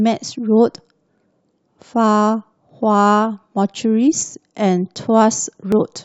Road Fa Hua and Tuas Road